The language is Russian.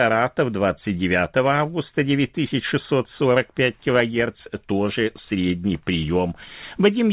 Саратов, 20 29 августа 9645 килогерц тоже средний прием. Вадим